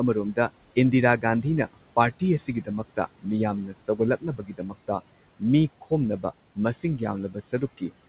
ꯑꯃꯔꯣꯝꯗ ꯏꯟꯗꯤꯔꯥ ꯒꯥꯟꯙꯤꯅ ꯄꯥꯔꯇꯤ ꯑꯁꯤꯒꯤꯗꯃꯛꯇ ꯃꯤꯌꯥꯝꯅ ꯁꯧꯒꯠꯂꯛꯅꯕꯒꯤꯗꯃꯛꯇ ꯃꯤ ꯈꯣꯝꯅꯕ ꯃꯁꯤꯡ ꯌꯥꯝꯂꯕ ꯁꯔꯨꯛꯀꯤ